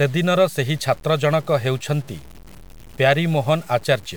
ସେଦିନର ସେହି ଛାତ୍ରଜଣକ ହେଉଛନ୍ତି, ପ୍ୟାରିମୋହନ୍ ଆଚାର୍ଯ୍ୟ ।